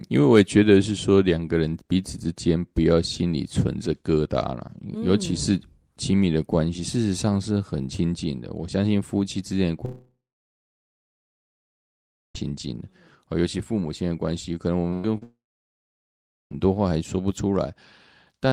因为我也觉得是说两个人彼此之间不要心里存着疙瘩了，尤其是亲密的关系，事实上是很亲近的。我相信夫妻之间的关亲近的。哦，尤其父母亲的关系，可能我们跟父多话还说不出来，但